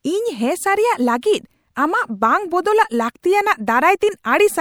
ᱤᱧ ᱦᱮᱸᱥᱟᱹᱨᱤᱭᱟᱜ ᱞᱟᱹᱜᱤᱫ ᱟᱢᱟᱜ ᱵᱟᱝ ᱵᱚᱫᱚᱞᱟᱜ ᱞᱟᱹᱠᱛᱤᱭᱟᱱᱟᱜ ᱫᱟᱨᱟᱭᱛᱤᱧ ᱟᱹᱲᱤᱥ